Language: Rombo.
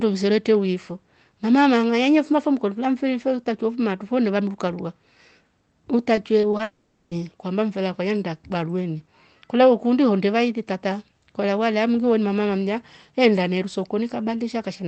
mserete uyifo mama mangayanya fuma fum kontula mfinsho utatu uvumatufo neva mruka ruwa. Utachwe wamenene kwamba mfela kwa yanda varuwene kulo uukundi wonde vaili tata kola wala muluo ni mama mamja he nganeru soko ni kabandisha kasha